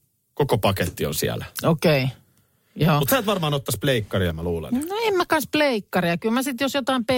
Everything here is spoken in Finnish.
Koko paketti on siellä. Okei. Okay. Mutta sä et varmaan ottaisi pleikkaria, mä luulen. No en mä kans pleikkaria. Kyllä mä sit, jos jotain